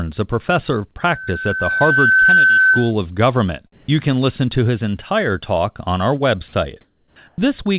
a professor of practice at the Harvard Kennedy School of Government. You can listen to his entire talk on our website. This week,